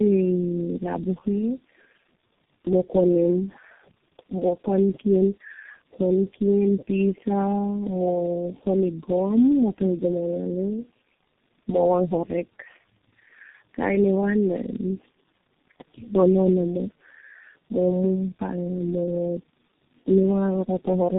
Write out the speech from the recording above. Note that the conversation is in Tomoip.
e labuhe mo konim mo kon nakin pisa mo kone gom mo poi e gom aunga loi mo vang horek kain neva na em ke nolo nama mo mom mo neva tato horek,